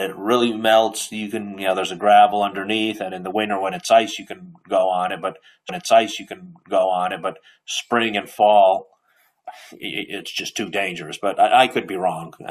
it really melts, you can you know there's a gravel underneath, and in the winter when it's ice, you can go on it. But spring and fall, it's just too dangerous. But I, I could be wrong. I